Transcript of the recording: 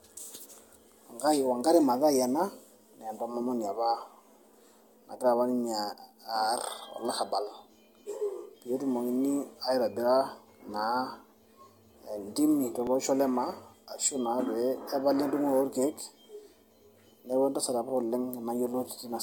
wangari mathai ena naa entomononi apa nagira ninye aar olarabal pee etumokini aitobira intimi tolosho le maa nepali edung'oto oo irkeek neeku entasat apa ena yioloti oleng tinasiai.